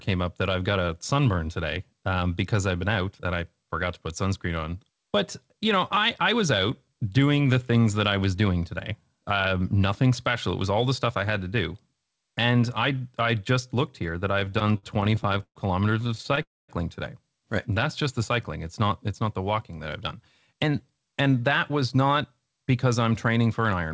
came up, that I've got a sunburn today um, because I've been out and I forgot to put sunscreen on. But, you know, I, I was out doing the things that I was doing today. Um, nothing special. It was all the stuff I had to do. And I, I just looked here that I've done 25 kilometers of cycling today. Right. That's just the cycling. It's not, it's not the walking that I've done. And, and that was not because I'm training for an